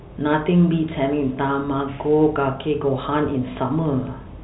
Nothing Beats having Tamago Kake Gohan in Summer